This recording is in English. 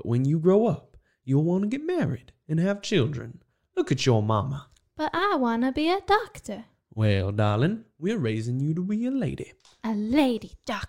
when you grow up, you'll want to get married and have children. Look at your mama. But I want to be a doctor. Well, darling, we're raising you to be a lady. A lady